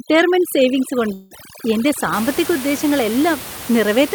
retirement savings കൊണ്ട് എന്‍റെ സാമ്പത്തിക ഉദ്ദേശങ്ങളെല്ലാം നിറവേറ്റാൻ